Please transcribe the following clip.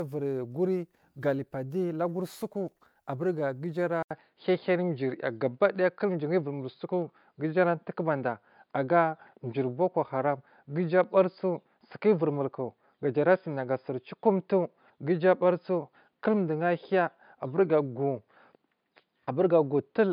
uviri guri galibu adiyi laguri suku aburi ga uju ara hiyi hin juriya gabakidaya kul dowu uviri mul suku ga uju ara tuwaku bada aga juri boko haram ga uju abarisu suku uviri mulku ga jarasi ga suri ciwo kumtowo ga uju abari kul duwo ahiya aburi gag u aburiga gu ptil